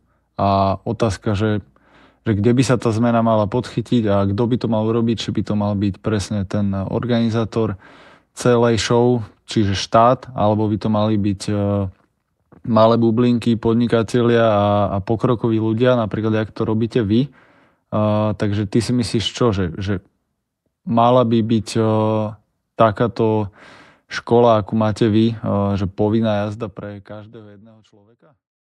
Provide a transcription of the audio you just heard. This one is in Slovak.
a otázka, že, že kde by sa tá zmena mala podchytiť a kto by to mal urobiť, či by to mal byť presne ten organizátor celej show, čiže štát, alebo by to mali byť e, malé bublinky, podnikatelia a, a pokrokoví ľudia, napríklad, ak to robíte vy. Uh, takže ty si myslíš čo, že, že mala by byť uh, takáto škola, ako máte vy, uh, že povinná jazda pre každého jedného človeka?